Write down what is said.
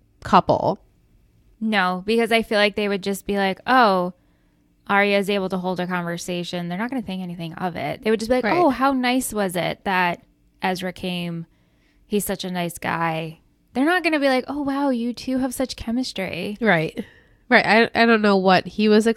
couple. No, because I feel like they would just be like, oh, Aria is able to hold a conversation. They're not going to think anything of it. They would just be like, oh, right. oh, how nice was it that Ezra came? He's such a nice guy. They're not going to be like, oh, wow, you two have such chemistry. Right. Right. I, I don't know what he was